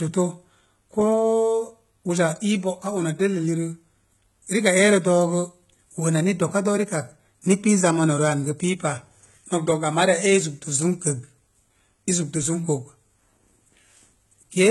totə, koo uzo ii bo̱'ka una dəlla elirə, rikak eerə do̱o̱ gə, wo̱nna ni do̱kado̱’ rikak ni pi zamanu rə an gə pii pa, nok de'gamariya eei i zugdus zun kəg, i zugdus zun ko̱g.